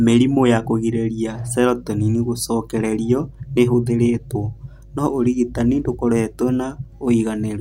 Mĩrimũ ya kũgiria serotonin gũcokererio nĩ ĩhũthĩrĩtwo, no ũrigitani ndũkoretwo na ũigananĩru.